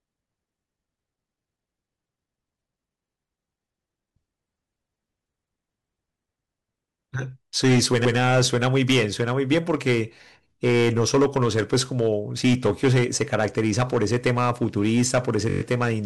Sí, suena, suena muy bien, suena muy bien porque eh, no solo conocer, pues como, sí, Tokio se, se caracteriza por ese tema futurista, por ese tema de